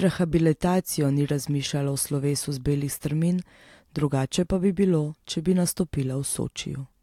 rehabilitacijo ni razmišljala o slovesu z belih strmin, drugače pa bi bilo, če bi nastopila v Sočiju.